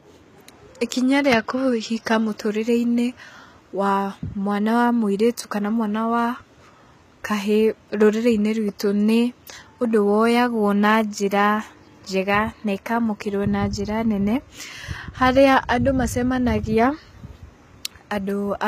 Ikinya rĩa kũhika mũtũrĩre-inĩ wa mwana wa mũirĩtu kana wa mwana wa kahĩĩ rũrĩrĩinĩ ruĩtũ nĩ ũndũ woyagwo na njĩra njega na ĩkamũkĩrwo na njĩra nene. Harĩa andũ macemania andũ